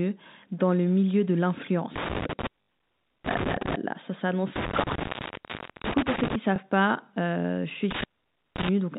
dans le milieu de l'influence. là, ça s'annonce ne savent pas, euh, je suis donc